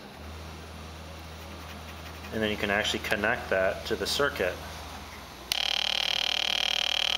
And then you can actually connect that to the circuit.